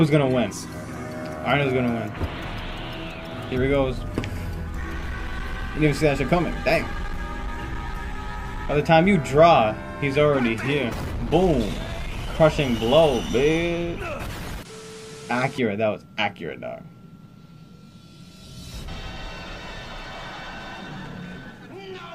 who's gonna win. I know who's gonna win. Here he goes. You didn't even see that shit coming. Dang. By the time you draw, he's already here. Boom crushing blow, bitch. Accurate, that was accurate, dog.